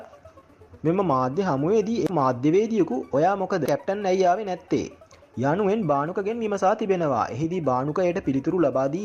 මෙම මාධ්‍ය හමුවේදී මාධ්‍යවේදියකු ඔයා මොකද කැප්ටන් ඇයියාවේ නැත්තේ යනුවෙන් බානුකගෙන් විමසා තිබෙනවා එහිදී බානුකයට පිළිතුරු ලබාදී